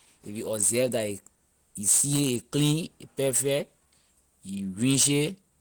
if you observe that you see it a clean a perfect you rinse it